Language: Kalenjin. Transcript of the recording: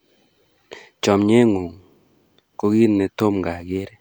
Chomye ng'ung' ko kit ne tomkai akere